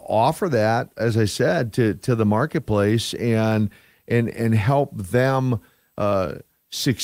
offer that as I said to to the marketplace and and and help them uh,